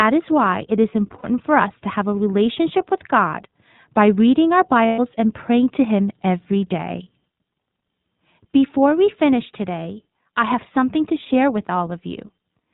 That is why it is important for us to have a relationship with God by reading our Bibles and praying to Him every day. Before we finish today, I have something to share with all of you.